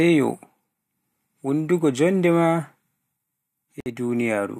seeyo wondugo jonnde maa a duniyaaru.